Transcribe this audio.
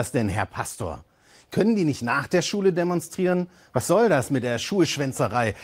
das denn, Herr Pastor? Können die nicht nach der Schule demonstrieren? Was soll das mit der Schulschwänzerei?